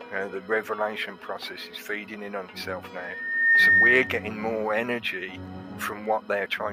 You know, the revelation process is feeding in on itself now. So we're getting more energy from what they're trying